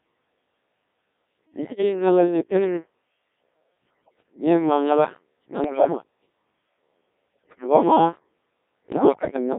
Dishi nyalalle nye kinin nye ma nyala na nuba mah muba mah nyi ma kanadi na